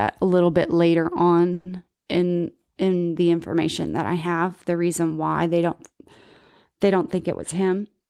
that a little bit later on in in the information that I have, the reason why they don't they don't think it was him.